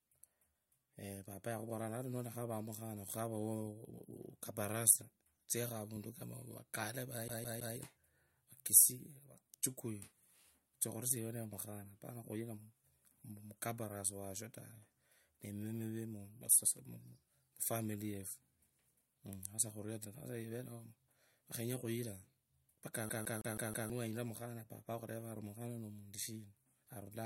papa yakhuvorera ari, ata nolakhavanga mukhana, kukhavaa mukabarasi otsekho avundu unti vakalee vayilia, vikisii vachukuyu, olatsa khurusia iweneyo mukhana, pana khuyira mmh, mukabarasi washo taa, nemima miri mufali yefu, sasa khurio tsa sasa ivereo niwakhanya khuyira, mpaka niwenyire mukhana, papa akuvere ari mukhana nomuntu shina? Arulaye